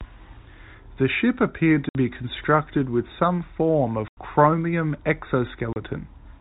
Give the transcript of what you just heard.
The ship appeared to be constructed with some form of chromium exoskeleton.